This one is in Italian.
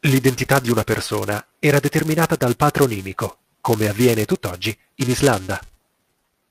L'identità di una persona era determinata dal patronimico, come avviene tutt'oggi in Islanda.